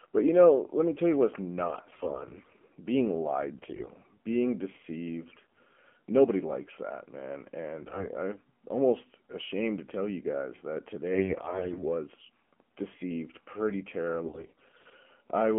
But you know, let me tell you what's not fun being lied to, being deceived. Nobody likes that, man. And I, I'm almost ashamed to tell you guys that today I was deceived pretty terribly. I